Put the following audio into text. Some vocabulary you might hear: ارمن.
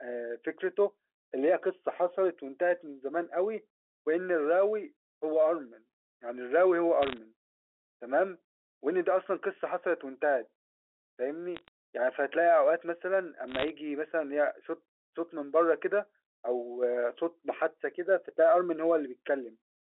فكرته اللي هي قصه حصلت وانتهت من زمان قوي وان الراوي هو ارمن يعني الراوي هو ارمن تمام وان ده اصلا قصه حصلت وانتهت فاهمني يعني فهتلاقي اوقات مثلا اما يجي مثلا يا صوت صوت من بره كده او آه، صوت محادثه كده فتلاقي ارمن هو اللي بيتكلم